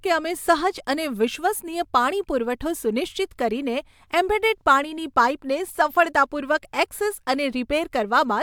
કે અમે સહજ અને વિશ્વસનીય પાણી પુરવઠો સુનિશ્ચિત કરીને એમ્બેડેડ પાણીની પાઇપને સફળતાપૂર્વક એક્સેસ અને રિપેર કરવામાં